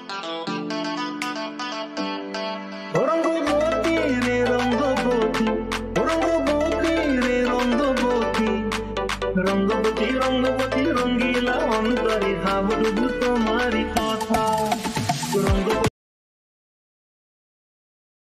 রূপবতী রঙ্গবতী রঙ্গিলা অন্তরে হাবুডুবু তোমারই কথা রঙ্গবতী